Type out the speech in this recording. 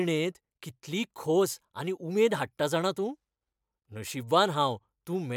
जिणेंत कितली खोस आनी उमेद हाडटा जाणा तूं? नशीबवान हांव तूं